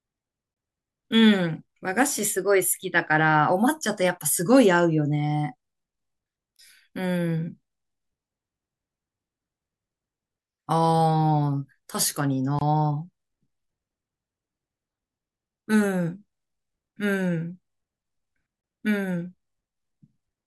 うん。和菓子すごい好きだから、お抹茶とやっぱすごい合うよね。うん。ああ、確かにな。うん、うん、うん、